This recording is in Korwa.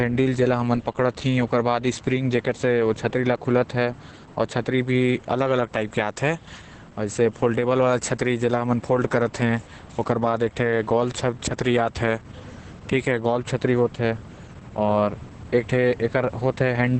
हैंडल जेन से ओला पकड़ते आऊ। ओकर बाद स्प्रिंग जेन से छतरी हर खुलते आऊ बंद होएल। आऊ छतरी भी अलग अलग प्रकार के आते एगो फोल्ड करे वाला जेन से ओला फोल्ड करते। एगो स्टेंड वाला जेमा ओला फोल्ड करे के जरूरत नो पड़े